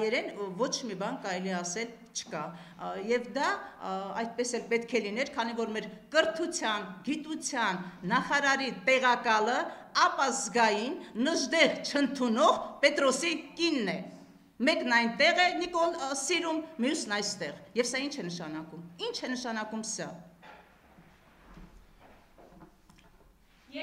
հայերեն ոչ մի բան կարելի ասել չկա եւ դա այդպես էլ պետք է լիներ քանի որ մեր կրթության գիտության նախարարի տեղակալը ապազգային նժդեղ չընդունող պետրոսի կինն է մեկն այնտեղ է նիկոլ սիրում մյուսն այստեղ եւ սա ինչ է նշանակում ինչ է նշանակում սա